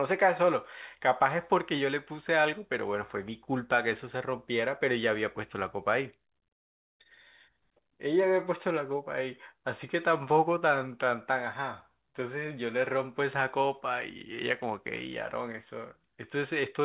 no se cae solo. Capaz es porque yo le puse algo, pero bueno, fue mi culpa que eso se rompiera, pero ya había puesto la copa ahí. Ella había puesto la copa ahí, así que tampoco tan, tan, tan, ajá. Entonces yo le rompo esa copa y ella como que, y Aarón, eso, esto es, esto